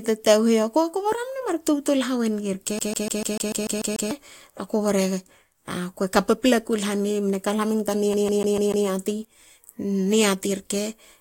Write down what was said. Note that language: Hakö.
tag taguhi ioku. kubara mne mar tubtu lha wongi rke. Aku bare. koka papalku lha ngi mne ka lha ngi ta niati. niati rke